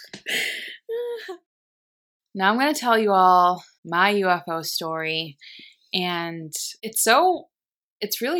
now I'm going to tell you all my UFO story. And it's so, it's really